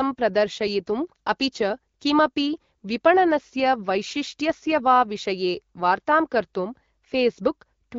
प्रदर्शयितुम् अपि च किमपि विपणनस्य वैशिष्ट्यस्य वा विषये वार्तां कर्तुं फ़ेसबुक्,